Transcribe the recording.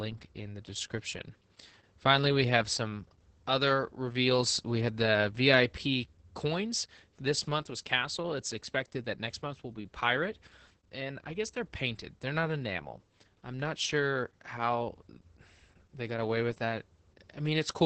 link in the description. Finally, we have some other reveals. We had the VIP coins. This month was Castle. It's expected that next month will be Pirate. And I guess they're painted, they're not enamel. I'm not sure how they got away with that. I mean, it's cool.